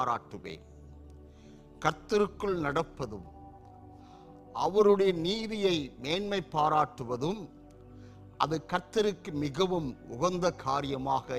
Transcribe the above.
பாராட்டுவேன் கர்த்தருக்குள் நடப்பதும் அவருடைய நீதியை மேன்மை பாராட்டுவதும் அது கர்த்தருக்கு மிகவும் உகந்த காரியமாக